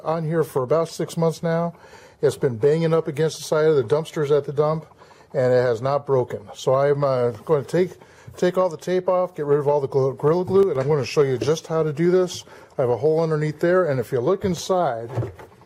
on here for about six months now. It's been banging up against the side of the dumpsters at the dump, and it has not broken. So I'm uh, going to take take all the tape off, get rid of all the Gorilla Glue, and I'm going to show you just how to do this. I have a hole underneath there, and if you look inside,